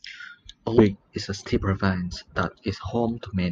Along Creek is a steep ravine that is home to